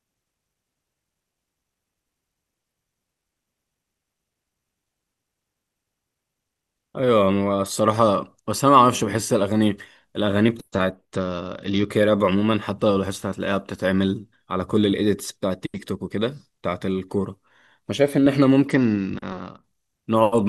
ايوه هو الصراحه بس انا ما اعرفش بحس الاغاني الاغاني بتاعت اليو كي راب عموما حتى لو لاحظت هتلاقيها بتتعمل على كل الايديتس بتاعت تيك توك وكده بتاعت الكوره فشايف ان احنا ممكن آه، نقعد